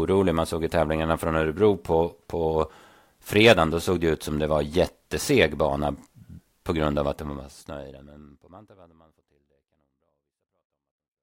orolig. Man såg ju tävlingarna från Örebro på, på fredagen. Då såg det ut som det var jätteseg bana på grund av att det var snö i den. Men på Mantorp hade man fått till det kanonbra. Och vissa pratade om att de körde